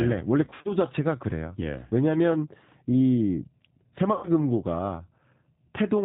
원래 예. 원래 구조 자체가 그래요. 예. 왜냐하면 이 새마을금고가 태동한